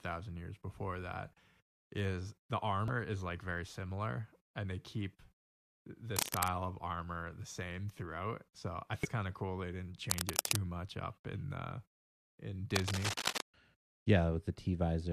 thousand years before that, is the armor is like very similar, and they keep the style of armor the same throughout. So I think kind of cool. They didn't change it too much up in uh in Disney. Yeah, with the T visor